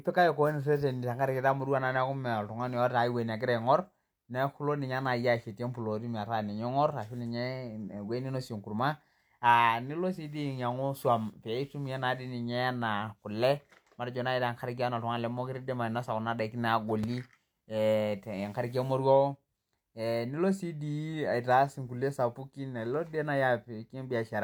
ipikaki keon seseni tengaraki itamorua naaku mee iltungani oota aiweji nagira aingor, naaku ilo nai ninye ashetie impulooti metaa ninye ing'or ashu ninye eweji ninosie enkurmwa, nilo sii ninye ainyang'u isuom piitum naaji ninye enaaa kule, matejo naaii tanaa tengaraki oltungani le mokore eidim ainoso kuna daki naagoli tengaraki emoruao, nilo sii dii aitaas nkule sapukin na ilo sii aitarunye nkule mbiasharani